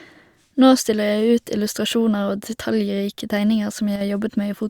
Nå stiller jeg ut illustrasjoner og detaljrike tegninger som jeg har jobbet med i